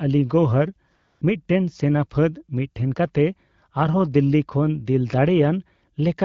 ᱟᱞᱤ ᱜᱚᱣᱦᱚᱨ ᱢᱤᱫᱴᱮᱱ ᱥᱮᱱᱟ ᱯᱷᱟᱹᱫ ᱢᱤᱫᱴᱷᱮᱱ ᱠᱟᱛᱮ ᱟᱨᱦᱚᱸ ᱫᱤᱞᱞᱤ ᱠᱷᱚᱱ ᱫᱤᱞᱫᱟᱲᱮᱭᱟᱱ ᱞᱮᱠᱟᱭ